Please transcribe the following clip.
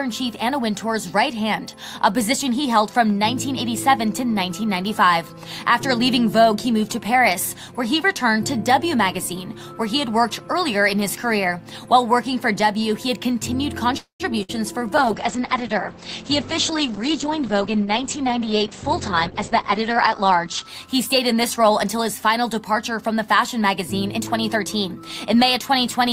in chief Anna Wintour's right hand, a position he held from 1987 to 1995. After leaving Vogue, he moved to Paris, where he returned to W magazine, where he had worked earlier in his career. While working for W, he had continued contributions for Vogue as an editor. He officially rejoined Vogue Vogue in 1998 full time as the editor at large. He stayed in this role until his final departure from the fashion magazine in 2013. In May of 2020,